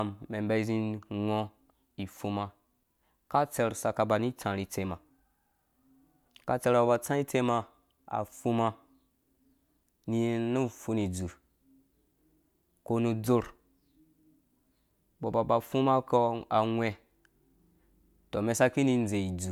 mum mɛn yi ngɔ ni fuma ka tser saka bani tsarhĩ itsem ha ka tser ba ba tsa itsem ha afuma ni nu fur idzu ko nu udzor mbɔ ba ba fuma kpɔ awɛ̃to mɛn saki ni dze idzu